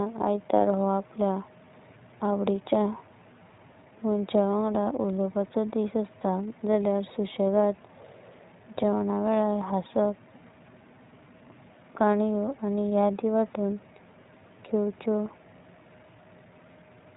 आयतरा वा आपल्या आवडीचा मान्सा वंगड उलवपाचो दिस अस्तां जलाकर। वा जेवणां वेलारां हसप, कनयां आनी यादि वांतुंण घेवाचो।